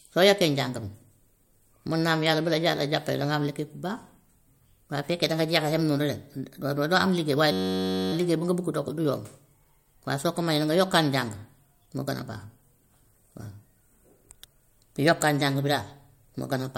soo yokkee njàng mi mën naa am yàlla bu la yàlla jàppalee danga am liggéey bu baax, waaye bu fekkee danga jeexal te amoo dara newuma doo am liggéey waaye liggéey bu nga bugg doo ko du yomb. Waaye soo ko mënee nanga yokkaat njàng moo gën a baax waaw. Bu yokkaat njàng bi daal moo gën a